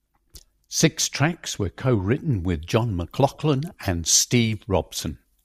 Six tracks were co-written with John McLaughlin and Steve Robson.